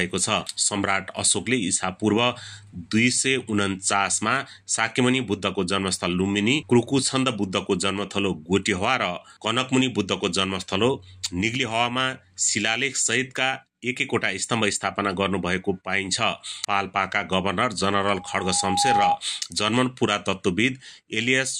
भएको छ सम्राट अशोकले पूर्व दुई सय उन्चासमा शाक्यमुनि बुद्धको जन्मस्थल लुम्बिनी क्रुकुछन्द बुद्धको जन्मथलो गोटी निग्लिहवा र कनकमुनि बुद्धको जन्मस्थल हो निग्लिहवामा शिलालेख सहितका एक एकवटा स्तम्भ स्थापना गर्नुभएको पाइन्छ पाल्पाका गभर्नर जनरल खड्ग शमशेर र जर्मन पुरातत्वविद एलियस